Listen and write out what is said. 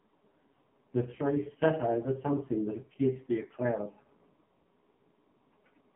The three sat over something that appeared to be a cloud.